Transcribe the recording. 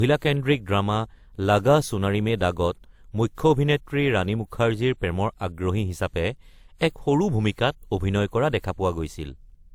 মহিলা-কেন্দ্ৰিক drama, Laaga Chunari Mein Daag ত মুখ্য অভিনেত্ৰী ৰাণী মুখাৰ্জীৰ প্ৰেমৰ আগ্ৰহী হিচাপে এক সৰু ভূমিকাত অভিনয় কৰা দেখা পোৱা গৈছিল।